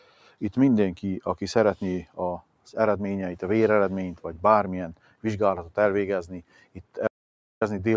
Itt mindenki, aki szeretné az eredményeit, a véreredményt, vagy bármilyen vizsgálatot elvégezni, itt el végezni,